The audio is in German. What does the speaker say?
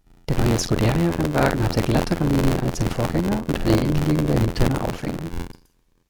Der neue Scuderia-Rennwagen hatte glattere Linien als sein Vorgänger und eine innenliegende hintere Aufhängung.